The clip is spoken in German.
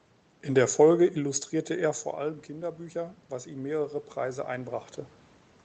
In der Folge illustrierte er vor allem Kinderbücher, was ihm mehrere Preise einbrachte.